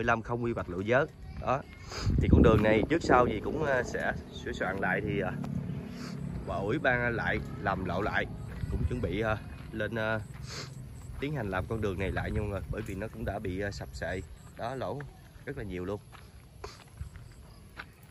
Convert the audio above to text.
không quy hoạch lộ giới đó thì con đường này trước sau gì cũng ờ, sẽ sửa soạn lại thì và ờ, ủy ban lại làm lộ lại cũng chuẩn bị lên tiến hành làm con đường này lại nhưng mà bởi vì nó cũng đã bị sập sệ đó lỗ rất là nhiều luôn